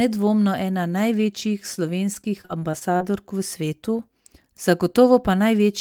nedvomno ena največjih slovenskih ambasadork v svetu, zagotovo pa največja